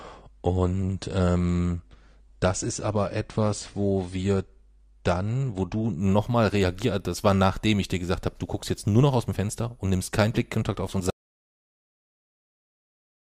Und ähm, das ist aber etwas, wo wir dann, wo du nochmal reagiert, das war nachdem ich dir gesagt habe, du guckst jetzt nur noch aus dem Fenster und nimmst keinen Blickkontakt auf und sagst